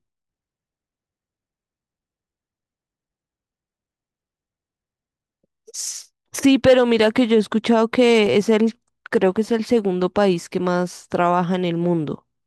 sí, pero mira que yo he escuchado que es el, creo que es el segundo país que más trabaja en el mundo.